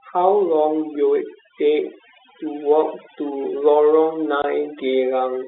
How Long Will IT Take to Walk to Lorong nine Geylang